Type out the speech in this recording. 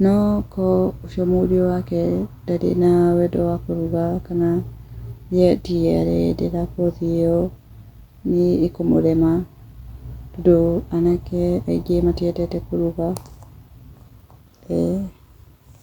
No korwo ũcio mũriũ wake ndarĩ na wendo wa kũruga kana we tiwe areyendera kothi ĩyo nĩĩ kũmũrema tondũ anake aingĩ matiendete kũruga,